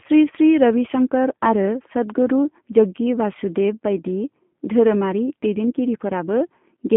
श्री श्री रविशंकर आरो सदगुरु जग्गी भासुदेब बायदि धोरोमारि दैदेनगिरिफोराबो